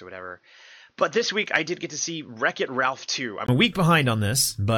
or whatever. But this week I did get to see Wreck It Ralph 2. I'm a week behind on this, but